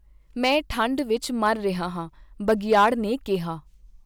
ਮੈਂ ਠੰਢ ਵਿਚ ਮਰ ਰਿਹਾ ਹਾਂ, ਬਘਿਆੜ ਨੇ ਕਿਹਾ।